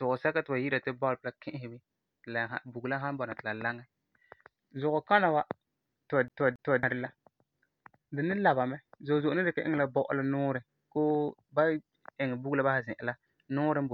zugɔ sɛka ti ba yi'ira ti bɔlepi la ki'isɛ bini, ti bugum la san bɔna ti la laŋɛ. Zugɔ kana wa ti ba di la, di ni laba mɛ, zo'e zo'e ni dikɛ iŋɛ la bɔ'ɔ la nuuren koo ba iŋɛ bugum la basɛ zi'an nuuren boi